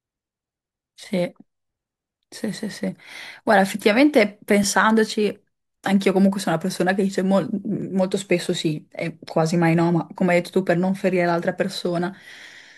sì. Sì, sì, sì. Guarda, effettivamente pensandoci, anch'io comunque sono una persona che dice mol- molto spesso sì e quasi mai no, ma come hai detto tu, per non ferire l'altra persona.